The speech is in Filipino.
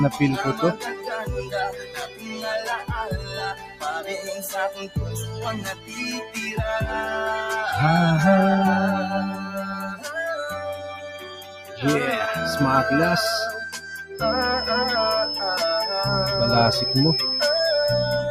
na feel ko to Yeah, smartlass Balasik mo